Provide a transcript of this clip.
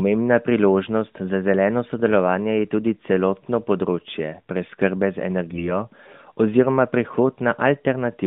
Pomembna priložnost za zeleno sodelovanje je tudi celotno področje preskrbe z energijo oziroma prehod na alternativno